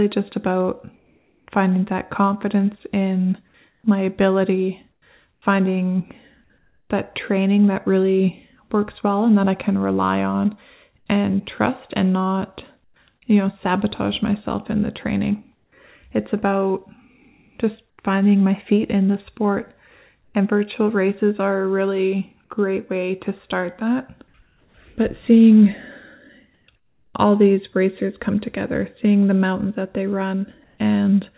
just about finding that confidence in my ability, finding that training that really works well and that I can rely on and trust and not, you know, sabotage myself in the training. It's about just finding my feet in the sport, and virtual races are a really great way to start that. But seeing all these racers come together, seeing the mountains that they run, and